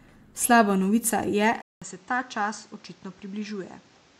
Slaba novica je, da se ta čas očitno približuje.